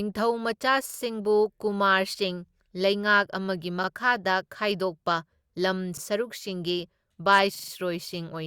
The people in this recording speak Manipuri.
ꯅꯤꯡꯊꯧꯃꯆꯥꯁꯤꯡꯕꯨ ꯀꯨꯃꯥꯔꯁꯤꯡ ꯂꯩꯉꯥꯛ ꯑꯃꯒꯤ ꯃꯈꯥꯗ ꯈꯥꯏꯗꯣꯛꯄ ꯂꯝ ꯁꯔꯨꯛꯁꯤꯡꯒꯤ ꯚꯥꯏꯁ꯭ꯔꯣꯏꯁꯤꯡ